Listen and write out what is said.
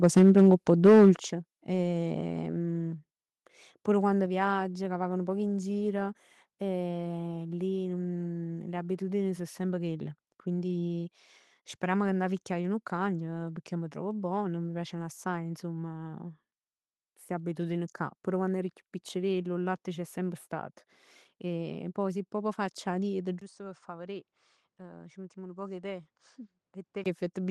semp ngopp 'o dolce e pur quando viagg e vag nu poc in gir lì le abitudini so semp chell. Speramm che dint 'a vecchiaia nun cagnan, pecchè m' trov bon, me piaceno assaje st'abitudini ccà. Pur quann ero chiù piccirell 'o latte c'è semp stat e poj si proprj facc 'a dieta, giusto p' fa verè ci mettimm nu poc 'e thè cu 'e fett